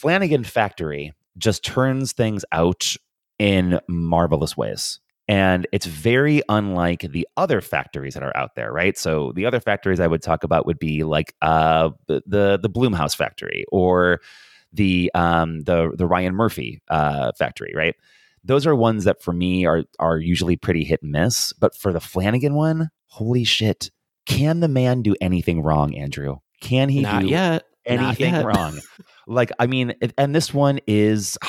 Flanagan factory just turns things out in marvelous ways. And it's very unlike the other factories that are out there, right? So the other factories I would talk about would be like uh, the the Blumhouse factory or the um, the the Ryan Murphy uh, factory, right? Those are ones that for me are are usually pretty hit and miss. But for the Flanagan one, holy shit, can the man do anything wrong, Andrew? Can he Not do yet. anything yet. wrong? Like, I mean, and this one is,